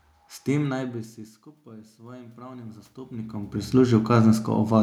S tem naj bi si, skupaj s svojim pravnim zastopnikom, prislužil kazensko